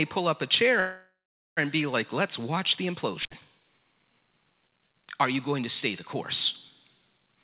pull up a chair and be like, let's watch the implosion. Are you going to stay the course?